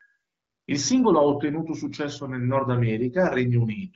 Il singolo ha ottenuto successo nel Nord America, Regno Unito,